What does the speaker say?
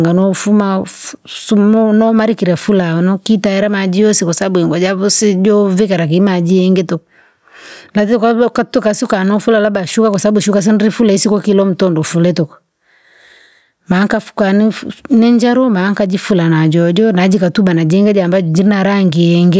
nufuma ufu- sumnomalikire fura nokitera maji yosi kwasababu ingoo javusijo vikira kimaji ingi tuku. ukatuka suka nufura labda shuka kwasababu shuka sindri fura isiko kilo mtondo ufure tuku, maa nkafu kwani ufus ninjaru maa nkajifura najojo! Najikatuba najingiji ambajo jina rangi yingi,